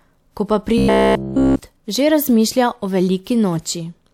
Ko pa pride avgust, že razmišlja o veliki noči.